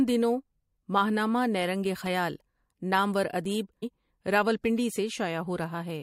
دنوں ماہ نامہ نیرنگ خیال نامور ادیب راول پنڈی سے شائع ہو رہا ہے ۔